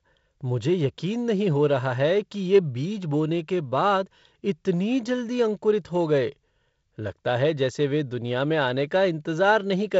मुझे यकीन नहीं हो रहा है कि ये बीज बोने के बाद इतनी जल्दी अंकुरित हो गए। लगता है जैसे वे दुनिया में आने का इंतज़ार नहीं कर